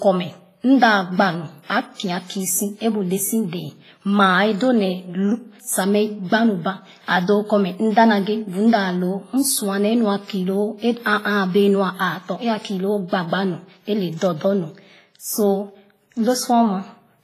kͻ mε mda gbaa nu a kia kii si é bu lesi dee maa edoo maa e doo nee lu sa mε gbanu ba a doo kͻ mε mda na-ghe bu mda loo m sua nee nu a kii loo a͂a͂ a͂a͂ bee ue a͂a͂ tͻ kii. loo gbagba nune dͻ dͻ nu so lo sor ama